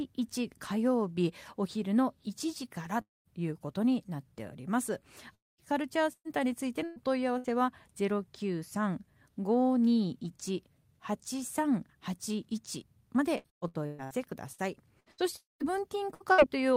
1火曜日お昼の1時からいうことになっております日カルチャーセンターについてのお問い合わせは093-521-8381までお問い合わせください。そしブンティーン区会という